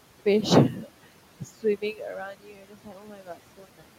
fish swimming around you and just like oh my god so nice